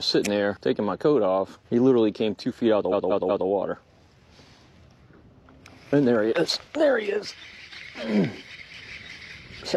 sitting there taking my coat off, he literally came two feet out the water. And there he is, there he is.